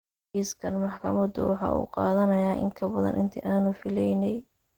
Kiiskan maxkamaddu waxa uu qaadanayaa in ka badan intii aanu filaynay.